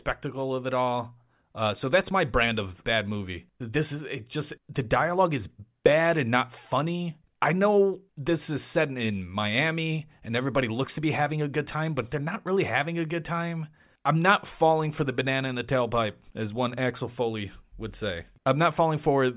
spectacle of it all. Uh, so that's my brand of bad movie. This is it. Just the dialogue is bad and not funny. I know this is set in Miami and everybody looks to be having a good time, but they're not really having a good time. I'm not falling for the banana in the tailpipe, as one Axel Foley would say. I'm not falling for